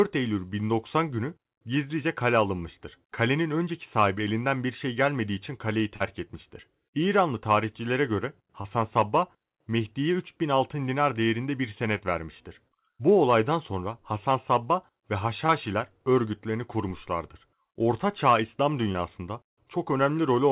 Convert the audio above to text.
4 Eylül 1090 günü gizlice kale alınmıştır. Kalenin önceki sahibi elinden bir şey gelmediği için kaleyi terk etmiştir. İranlı tarihçilere göre Hasan Sabbah Mehdi'ye 3000 altın dinar değerinde bir senet vermiştir. Bu olaydan sonra Hasan Sabbah ve Haşhaşiler örgütlerini kurmuşlardır. Orta Çağ İslam dünyasında çok önemli rolü